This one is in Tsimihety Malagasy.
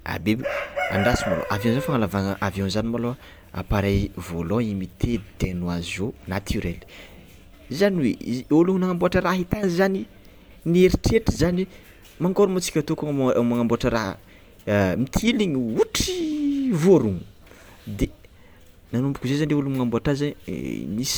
ah be- andraso môloha avion zany fanalavana, avion zany molo: appareil volant imité d'un oiseau naturel, zany hoe volohany nangnambotra raha io tainy zany nieritreritry zany mankôry moa tsika magna-magnamboatra raha mitiligny ohatry vôrogno de nanomboka izay zany ireo ôlô nagnamboatra nisy